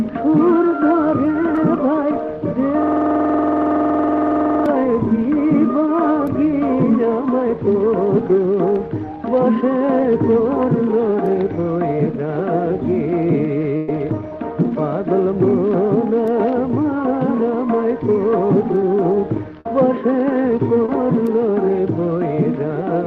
ভাই যে হয় বিভাগী আমায় কোদো বসে করল রে বই রাগী করল রে বৈরাগী